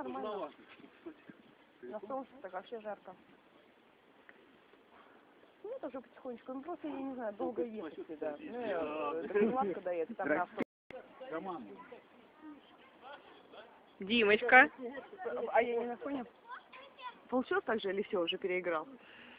нормально. На солнце так вообще жарко. Ну, тоже потихонечку. Ну, просто, я не знаю, долго ехать, да. Ну, Тренеладка э, дает, там на автобусе. Димочка. А я не на фоне? Получилось так же или все, уже переиграл?